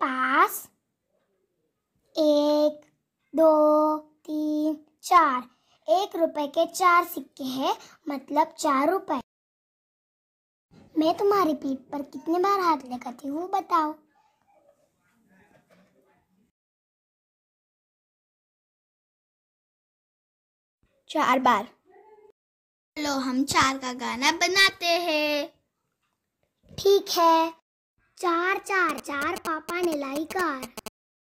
पास एक दो तीन चार एक रुपए के चार सिक्के हैं मतलब चार रुपए मैं तुम्हारी पीठ पर कितने बार हाथ लगाती हूँ बताओ चार बार चलो हम चार का गाना बनाते हैं ठीक है चार चार चार पापा ने लाई कार